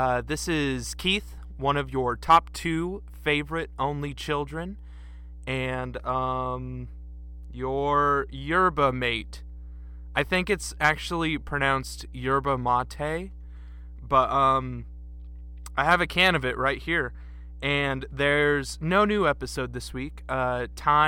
Uh, this is Keith, one of your top two favorite only children, and um, your yerba mate. I think it's actually pronounced yerba mate, but um, I have a can of it right here. And there's no new episode this week. Uh, time